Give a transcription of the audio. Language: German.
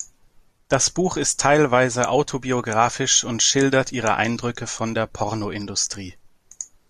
Das Buch ist teilweise autobiografisch und schildert ihre Eindrücke von der Pornoindustrie.